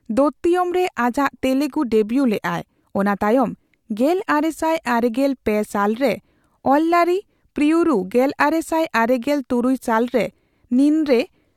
ᱫᱚᱛᱛᱣᱤᱭᱚᱢ ᱨᱮ ᱟᱡᱟᱜ ᱛᱮᱞᱜᱩ ᱰᱮᱵᱭᱩ ᱞᱮᱜᱼᱟᱭ, ᱚᱱᱟ ᱛᱟᱭᱚᱢ ᱜᱮᱞᱟᱨᱮᱥᱟᱭ ᱟᱨᱮᱜᱮᱞ ᱯᱮ ᱥᱟᱞ ᱨᱮ ᱚᱞᱞᱟᱨᱤ ᱯᱨᱤᱭᱩᱨᱩ, ᱜᱮᱞᱟᱨᱮᱥᱟᱭ ᱟᱨᱮᱜᱮᱞ ᱛᱩᱨᱩᱭ ᱥᱟᱞ ᱨᱮ ᱱᱤᱱᱱᱮ